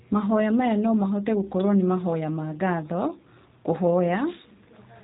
Mahoya maya no mahote gũkorwo nĩ mahoya ma ngatho, kũhoya,